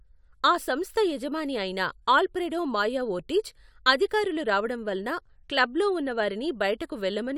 ఆ సంస్థ యజమాని అయిన ఆల్ఫ్రెడో మాయా ఓర్టిజ్, అధికారులు రావడం వలన క్లబ్లో ఉన్న వారిని బయటకు వెళ్లమని